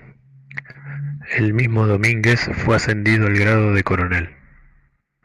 El mismo Domínguez fue ascendido al grado de coronel.